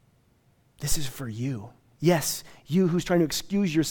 This is for you. Yes, you who's trying to excuse yourself